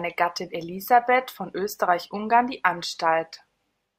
Gattin Elisabeth von Österreich-Ungarn die Anstalt.